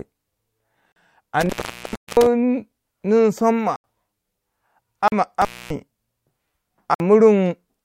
nin som ma a ma amni a miringyi